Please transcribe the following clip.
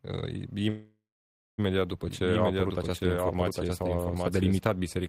uh, imediat după ce a apărut această informație sau s-a delimitat Biserica